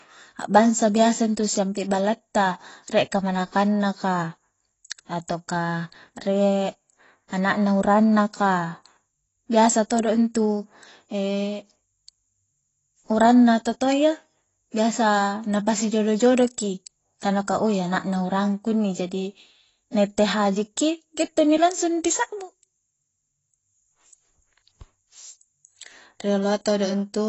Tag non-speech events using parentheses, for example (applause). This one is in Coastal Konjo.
a'bangsa biasa intu siampi balla ta rie kamanakang na ka atau ka rie anak na urang na ka biasa todo intu (hesitation) urang na tutoayya biasa na pasi jodo-jodo ki ka nakua ou i anakna urang ku inni, jadi na itte haji ki gitte mi langsung ni sakbu rioloa todo intu